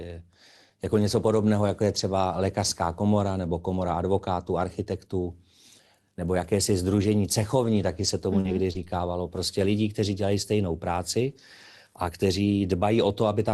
eh, jako něco podobného, jako je třeba lékařská komora nebo komora advokátů, architektů, nebo jakési združení cechovní, taky se tomu mm-hmm. někdy říkávalo. Prostě lidí, kteří dělají stejnou práci a kteří dbají o to, aby ta